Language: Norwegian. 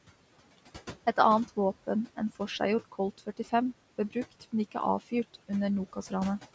Et annet våpen, en forseggjort colt 45, ble brukt, men ikke avfyrt, under Nokas-ranet.